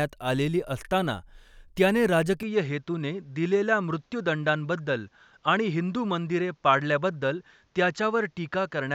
आलेली असताना, त्याने राजकीय हेतूने दिलेल्या मृत्युदंडांबद्दल आणि हिंदू मंदिरे पाडल्याबद्दल त्याच्यावर टीका करण्यात